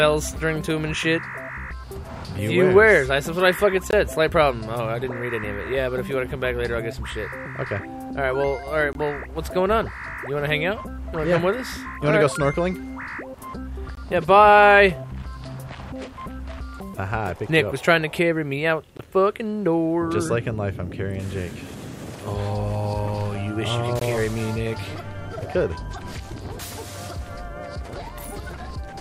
bells string to them and shit. You wears? I That's what I fucking said. Slight problem. Oh, I didn't read any of it. Yeah, but if you want to come back later, I'll get some shit. Okay. All right. Well. All right. Well. What's going on? You want to hang out? You want to yeah. come with us? You want right. to go snorkeling? Yeah. Bye. Aha, Nick was trying to carry me out the fucking door. Just like in life, I'm carrying Jake. Oh, you wish oh. you could oh. carry me, Nick. I could.